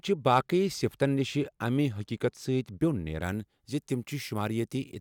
چھِ باقی صِفتَن نِشہِ امہِ حٔقیٖقتہٕ سۭتہِ بیون نیران زِ تِم چھِ شُماریٲتی